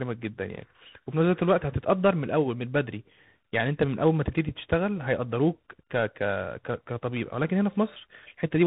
جدا يعني وفي نفس الوقت هتتقدر من الاول من بدري يعني انت من اول ما تبتدي تشتغل هيقدروك ك... ك... ك... كطبيب ولكن هنا في مصر الحته دي